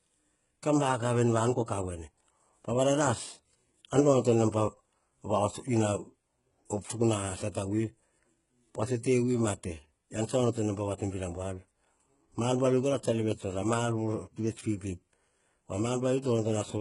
Ka vakav en vanu ka ka wen, pa va ra ras, yian to onoto nem pa op tsuk na sata vi? Pats tse te. vi mate, yian tsa va ono tuem pa vatobin ambuar, mar bua navi kora pa ma vets, pi pip. Ma mar buana vi tsa